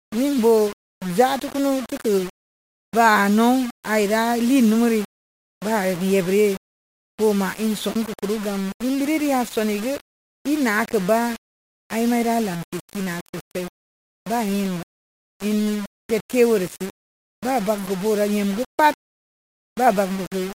nneŋ bo'o ja tukunu tukə ba'a nu ida lei numu rii ba'ek ye’ burii buma ngə sori ən kuku reu gam ən bure’ rii'a senne’ gə lna kəba'a ii mura lanke’ kura sosai ba ye'n ənŋ pe'tke’ reu si ba banku bura nyem gə pa'at ba bangə bu